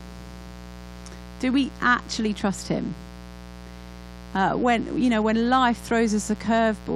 Do we actually trust him? Uh, when you know when life throws us a curveball,